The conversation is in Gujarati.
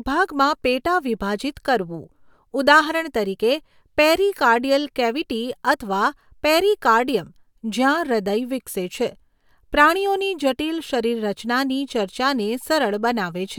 વિભાગમાં પેટાવિભાજિત કરવું, ઉદાહરણ તરીકે, પેરીકાર્ડિયલ કેવિટી અથવા પેરીકાર્ડિયમ, જ્યાં હૃદય વિકસે છે, પ્રાણીઓની જટિલ શરીરરચનાની ચર્ચાને સરળ બનાવે છે.